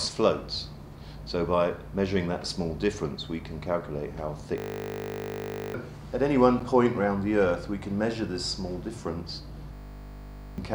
floats. So by measuring that small difference, we can calculate how thick at any one point round the Earth, we can measure this small difference,